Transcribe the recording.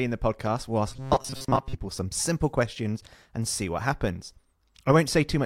in the podcast, we'll ask lots of smart people some simple questions and see what happens. I won't say too